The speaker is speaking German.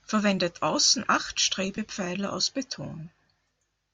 verwendet außen acht Strebepfeiler aus Beton.